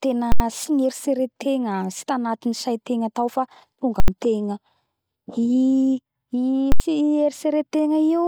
tena tsy nieritseretitegan raha tsy tanaty saitegna fa tonga amitegna i i tsy eritseretitegna io